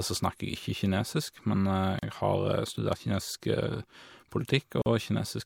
så snakker jeg ikke kinesisk, men jeg har studert kinesisk politikk og kinesisk